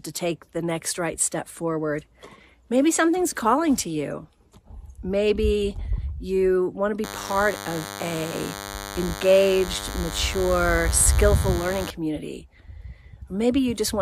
to take the next right step forward. Maybe something's calling to you. Maybe you want to be part of a engaged, mature, skillful learning community Maybe you just want